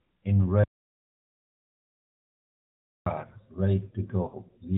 Enraged, raped the girl,